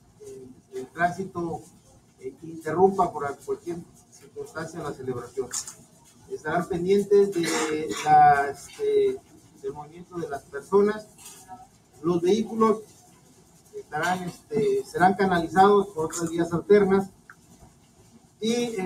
el, tránsito eh, interrumpa por cualquier circunstancia la celebración estarán pendientes este, del movimiento de las personas. Los vehículos este, serán canalizados por otras vías alternas y